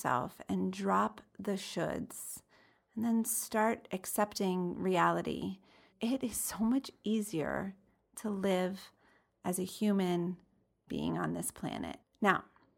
yourself and drop the shoulds and then start accepting reality, it is so much easier to live as a human being on this planet. Now,